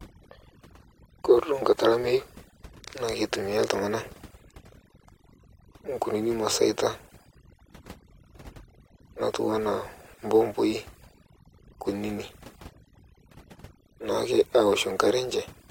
Kore duo nkata elameyu naa keitumia ltung'ana, nkunini maseita, natuwana mpompoi kunini, naake aoshe nkare enche,